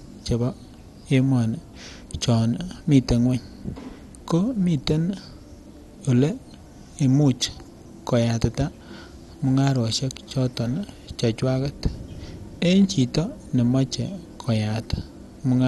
chebo emoni Chon miten ngweny ko miten ole imuch koyatita mungaroshek chechwaket en chito nemoche koyat